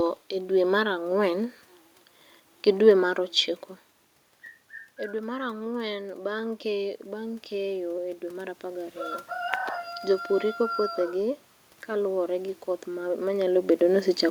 e dwe mar angwen gi dwe mar ochiko.E dwe mar angwen bang keyo, bang keyo e dwe mar 12,jopur iko puothegi kaluore gi koth manyalo bedo ni osechako